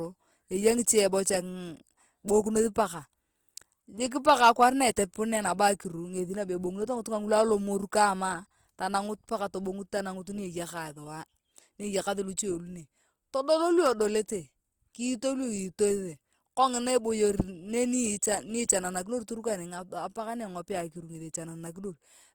eya ngiche bocha mmm kiboikinot paka jik paka akwaar na etepunia nabo akiru ngethi nabo ebong’uneteo ngitunga ngulu alomoru kaama tanangut paka tobungut tanangut ni eyakae thua ni eyakathi luche lu ne todulo lu edolote kiito lu itothi kongina eboyor niichanakinor turkan apak na eng’opia akiru ngethi ichancnakinor